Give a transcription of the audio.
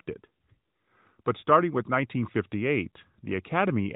But starting with 1958, the Academy